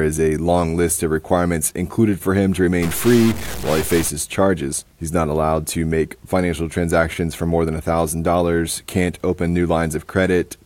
is a long list of requirements included for him to remain free while he faces charges. He's not allowed to make financial transactions for more than $1,000, can't open new lines of credit,